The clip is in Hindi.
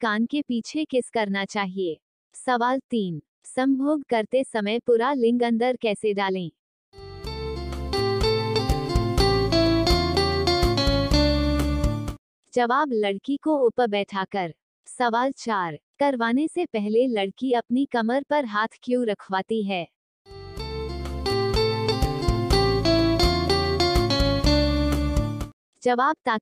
कान के पीछे किस करना चाहिए सवाल तीन संभोग करते समय पूरा लिंग अंदर कैसे डालें जवाब लड़की को ऊपर बैठाकर सवाल चार करवाने से पहले लड़की अपनी कमर पर हाथ क्यों रखवाती है जवाब ताकि